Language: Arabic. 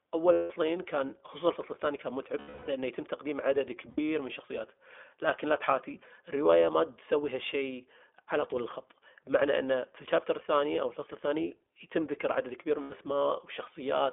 اول فصلين كان خصوصا الفصل الثاني كان متعب لانه يتم تقديم عدد كبير من الشخصيات لكن لا تحاتي الروايه ما تسوي هالشيء على طول الخط بمعنى انه في الشابتر الثاني او الفصل الثاني يتم ذكر عدد كبير من الاسماء والشخصيات